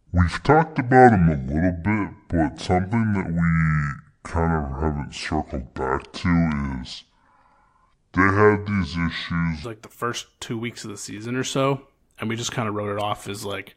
we've talked about them a little bit, but something that we kind of haven't circled back to is they had these issues like the first two weeks of the season or so and we just kind of wrote it off as like